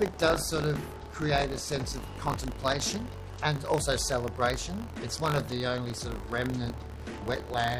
it does sort of create a sense of contemplation and also celebration. It's one of the only sort of remnant wetlands